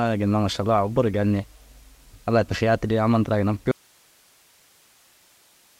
ŋa na ginna mašallau au buru gali ni. Allai tahiyaati ri amma ntiraa ginna kui